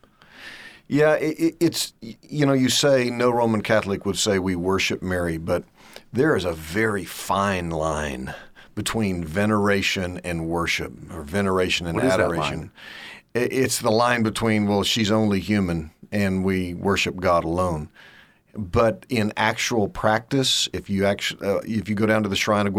yeah it, it's you know you say no roman catholic would say we worship mary but there is a very fine line between veneration and worship or veneration and adoration it's the line between well she's only human and we worship god alone but in actual practice, if you actually, uh, if you go down to the Shrine of